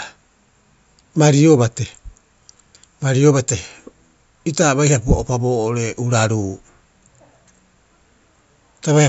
Bariobate, Bariobate ita baiha pua'upa boo'ore Uraruu ta baiha